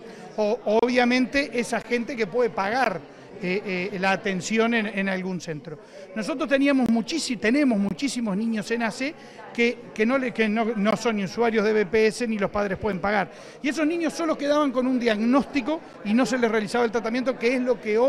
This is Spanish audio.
O, obviamente esa gente que puede pagar eh, eh, la atención en, algún centro. Nosotros teníamos muchísimos, tenemos muchísimos niños en AC que, no, le, que no, son usuarios de BPS ni los padres pueden pagar. Y esos niños solo quedaban con un diagnóstico y no se les realizaba el tratamiento, que es lo que